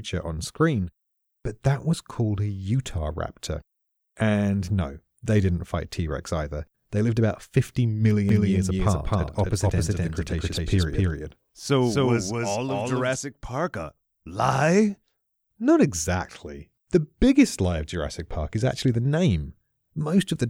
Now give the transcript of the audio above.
creature on screen, but that was called a Utah raptor. And no, they didn't fight T Rex either. They lived about 50 million years apart at opposite ends of the Cretaceous period. So, was all of Jurassic Park a lie? Not exactly. The biggest lie of Jurassic Park is actually the name. Most of the